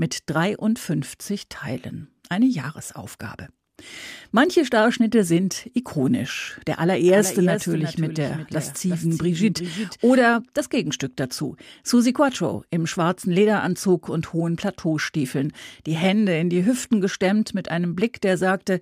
mit 53 Teilen. Eine Jahresaufgabe. Manche Starschnitte sind ikonisch. Der allererste natürlich mit der lasziven Brigitte oder das Gegenstück dazu. Susi Quattro im schwarzen Lederanzug und hohen Plateaustiefeln, die Hände in die Hüften gestemmt mit einem Blick, der sagte,